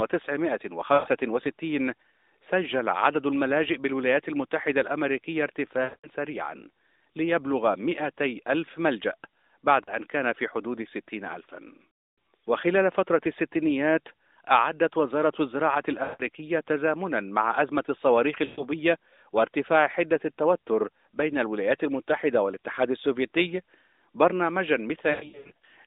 1965 سجل عدد الملاجئ بالولايات المتحدة الأمريكية ارتفاعا سريعا ليبلغ 200 ألف ملجأ بعد أن كان في حدود 60 ألفا وخلال فترة الستينيات أعدت وزارة الزراعة الأمريكية تزامنا مع أزمة الصواريخ الكوبية وارتفاع حدة التوتر بين الولايات المتحدة والاتحاد السوفيتي برنامجا مثاليا